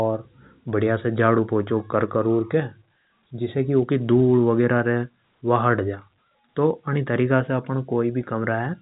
बढ़िया से झाड़ू पोछा कर दा। जिसे कि ऊँ की धुल वैगरह रे वा से हट जा। तो अपण अनि तरीका से कोई भी कमरा